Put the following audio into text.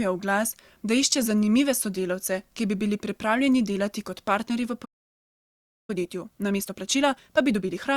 je oglas, da išče zanimive sodelavce, ki bi bili pripravljeni delati kot partnerji v podjetju, namesto plačila pa bi dobili